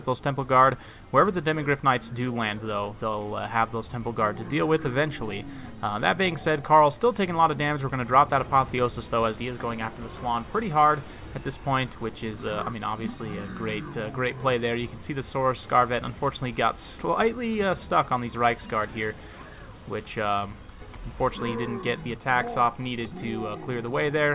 those Temple Guard. Wherever the Demigryph Knights do land, though, they'll uh, have those Temple Guard to deal with eventually. Uh, that being said, Karl's still taking a lot of damage. We're going to drop that Apotheosis, though, as he is going after the Slann pretty hard at this point, which is, uh, I mean, obviously a great uh, great play there. You can see the Saurus Scarvet unfortunately got slightly uh, stuck on these Reiksguard here, which um, Unfortunately, he didn't get the attacks off needed to uh, clear the way there,